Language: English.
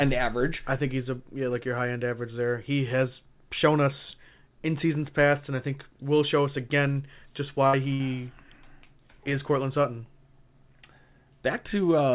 end average. I think he's a yeah like your high end average there. He has shown us in seasons past, and I think will show us again just why he is Courtland Sutton. Back to